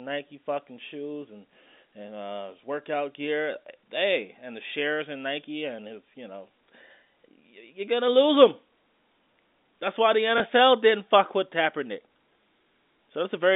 Nike fucking shoes and and uh, his workout gear. Hey, and the shares in Nike and his, you know, you're gonna lose them. That's why the NFL didn't fuck with Kaepernick. So that's a very